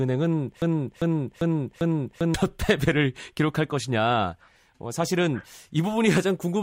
우리은행은 첫 패배를 기록할 것이냐. 어, 사실은 이 부분이 가장 궁금할